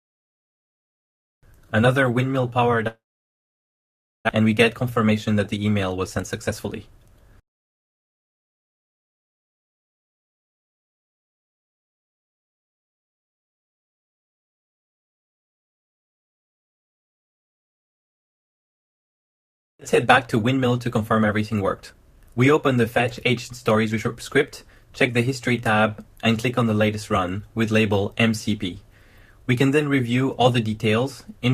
Another windmill-powered and we get confirmation that the email was sent successfully. Let's head back to Windmill to confirm everything worked. We open the Fetch Agent Stories script, check the History tab, and click on the latest run with label MCP. We can then review all the details,